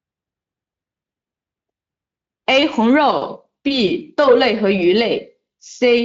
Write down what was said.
A 红肉，B 豆类和鱼类，C